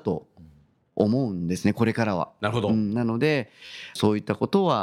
と思うんですねこれからは。なるほど、うん、なのでそういったことは